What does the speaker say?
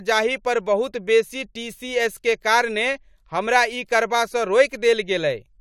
आवाजाही पर बहुत बेसी टी.सी.एस. के कारणेँ हमरा ई करबासँ रोकि देल गेलय।